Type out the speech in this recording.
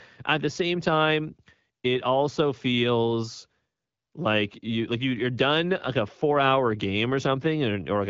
at the same time, it also feels like you like you, you're done like a four hour game or something or, or, like